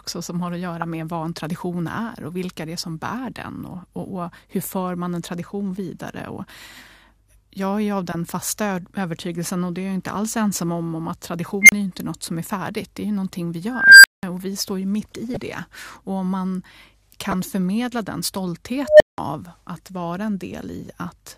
också som har att göra med vad en tradition är och vilka det är som bär den och, och, och hur för man en tradition vidare. Och jag är av den fasta övertygelsen, och det är jag inte alls ensam om, om att tradition är inte något som är färdigt. Det är ju någonting vi och vi står ju mitt i det. Och om man kan förmedla den stoltheten av att vara en del i att